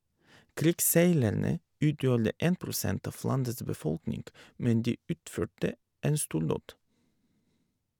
Krigsseilerne utgjorde 1 % av landets befolkning, men de utførte en stordåd.